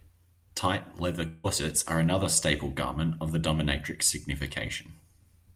Tight, leather corsets are another staple garment of the dominatrix signification.